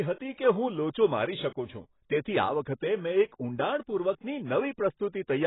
હતી કે હું લોચો મારી શકું છું, તેથી આ વખતે મેં એક ઊંડાણપૂર્વકની નવી પ્રસ્તુતિ તૈયાર